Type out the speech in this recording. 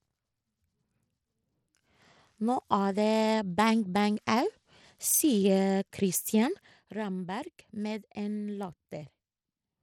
Nå er det "bang-bang-au!", sier Christian Ramberg med en latter.